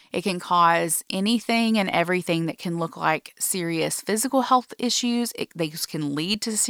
It can cause anything and everything that can look like serious physical health issues. It, they can lead to